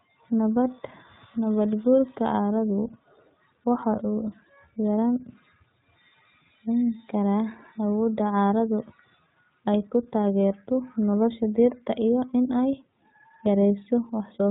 Nabaad guurka carradu waxa uu yarayn karaa awoodda carradu ay ku taageerto nolosha dhirta iyo in ay yarayso